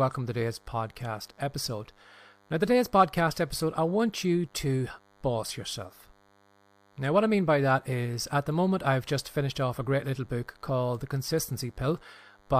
welcome to today's podcast episode. Now, today's podcast episode, I want you to boss yourself. Now, what I mean by that is, at the moment, I've just finished off a great little book called The Consistency Pill